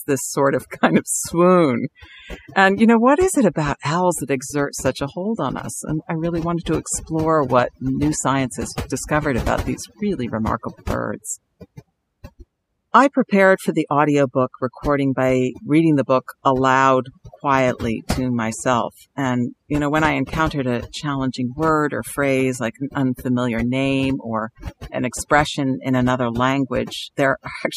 this sort of kind of swoon. And, you know, what is it about owls that exert such a hold on us? And I really wanted to explore what new science has discovered about these really remarkable birds. I prepared for the audiobook recording by reading the book aloud quietly to myself. And, you know, when I encountered a challenging word or phrase like an unfamiliar name or an expression in another language, there are